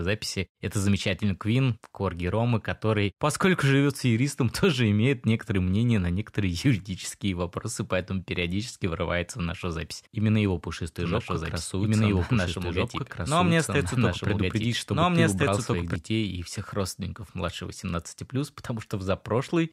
записи. Это замечательный Квин, Корги Рома, который, поскольку живется юристом, тоже имеет некоторые мнения на некоторые юридические вопросы, поэтому периодически врывается в нашу запись. Именно его пушистая жопка красуется на нашем логотипе. Ну а мне остается только предупредить, чтобы ты убрал своих детей и всех родственников младше 18+, потому что в запрошлый